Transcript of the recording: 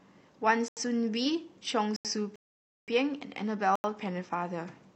Wan Soon Bee Cheong Soo Pieng and Annabel Pennefather